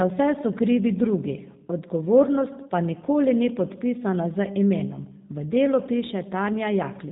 vse so krivi drugi, odgovornost pa nikoli ni podpisana z imenom, v Delu piše Tanja Jaklič.